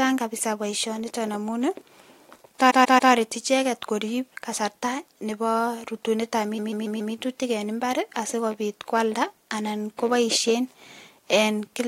boisioniton amun toreti icheket korib kasarta nebo rutunetab minutik en imbar ii asikobit kwalda anan koboisien en kila